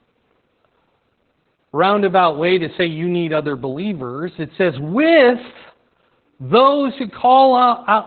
roundabout way to say you need other believers. It says, with those who call, out,